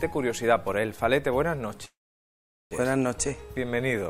curiosidad por él. Falete, buenas noches. Buenas noches. Bienvenido.